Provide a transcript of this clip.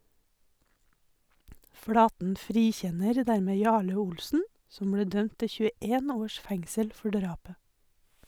Flaten frikjenner dermed Jarle Olsen, som ble dømt til 21 års fengsel for drapet.